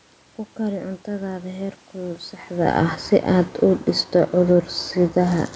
Ku kari cuntada heerkulka saxda ah si aad u disho cudur-sidaha.